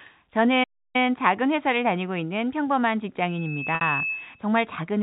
저는 작은 회사를 다니고 있는 평범한 직장인입니다. 정말 작은